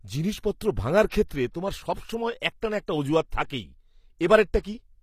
জিনিসপত্র ভাঙার ক্ষেত্রে তোমার সবসময় একটা না একটা অজুহাত থাকেই। এবারেরটা কী?